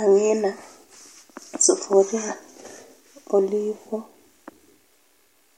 angina, sufuria, oliho,